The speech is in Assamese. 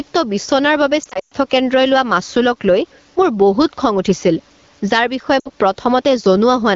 বিছনাৰ বাবে স্বাস্থ্য কেন্দ্ৰই লোৱা মাচুলকলৈ মোৰ বহুত খং উঠিছিল যাৰ বিষয়ে মোক প্ৰথমতে জনোৱা হোৱা